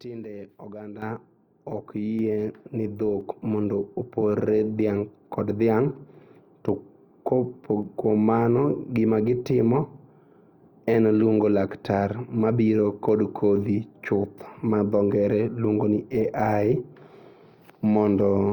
tinde oganda okyie ni dhok mondo opore dhiang' kod dhiang' to kopoko mano gima gitimo en luongo laktar mabiro kod kodhi chuth ma dhongere luongoni AI mondo